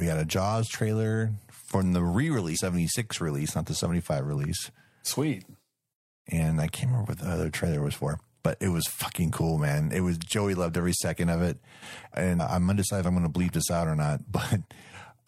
got a Jaws trailer from the re-release, 1976 release, not the 75 release. Sweet and I can't remember what the other trailer was for, but it was fucking cool, man. It was Joey loved every second of it, and uh, I'm undecided if I'm going to bleep this out or not. But